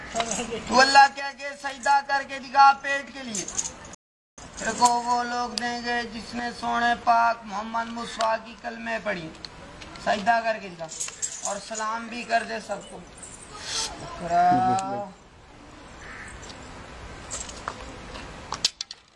तो अल्लाह के आगे सजदा करके दिखा पेट के लिए तेरे को वो लोग देंगे जिसने सोने पाक मोहम्मद मुस्वा की कलमे पढ़ी सजदा करके दिखा और सलाम भी कर दे सबको